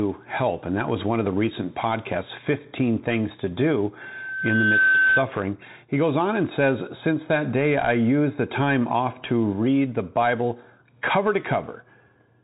do help. And that was one of the recent podcasts 15 Things to Do in the Midst of Suffering. He goes on and says, Since that day, I use the time off to read the Bible cover to cover